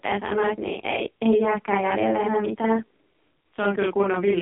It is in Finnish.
kuten sanoit, niin ei, ei jääkään jäljellä enää mitään. Se on kyllä kunnon